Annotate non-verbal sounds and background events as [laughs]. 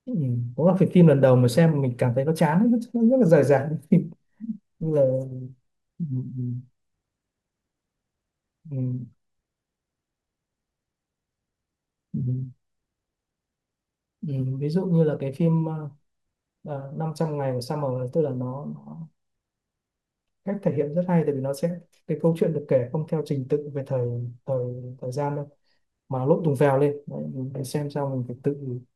ừ. có là phải phim lần đầu mà xem mình cảm thấy nó chán nó rất nó rất là dài dẳng [laughs] như là ừ. Ừ. Ừ. Ừ. ừ. ví dụ như là cái phim uh, năm trăm ngày của Summer tức là nó, nó cách thể hiện rất hay tại vì nó sẽ cái câu chuyện được kể không theo trình tự về thời thời thời gian đâu mà nó lộn tùng phèo lên Đấy, mình phải xem sao mình phải tự